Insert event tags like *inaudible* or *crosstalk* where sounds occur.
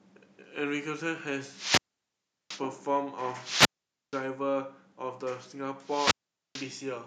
*unintelligible* has perform of diver of the Singapore year